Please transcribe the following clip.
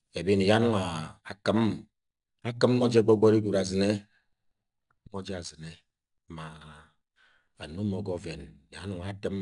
ebini ye anung a-akt’m mo akfm mo je gbo gbori gwud a zine, aktm mo je azine ma-a-amo muo ga oven ye anung attm